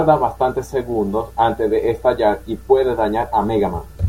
bastantes segundos antes de estallar y puede dañar a Mega Man.